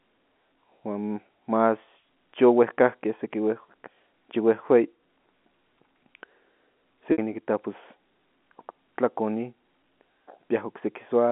huan más yo huekake se sy huehuei seki nik ita tlakoni pía okseki